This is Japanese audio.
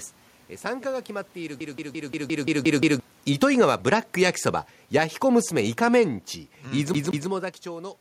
す。参加が決まっているグ糸魚川ブラック焼きそば、やひこ娘イカメンチ、出雲崎町の